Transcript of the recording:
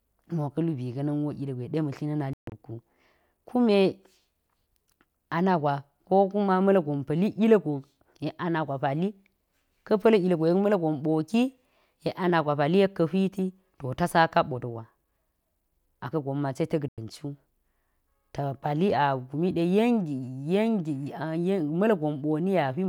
mi wo ka̱ lubi ga̱na̱n wo ilgwe ma̱a̱ tli na̱ nali wuk gu. Kume ana gwa ko kuma ma̱lgon pa̱lik ilgon yek ana gwa pali, ka̱ pa̱l ilgon yek ma̱lgon ɓoki, to ta saka ɓot gwa, a ka̱ gommace ta̱k da̱m cu. ta pali a kumi ɗe yengi yengi a̱m ma̱lgon ɓoni yek a hwi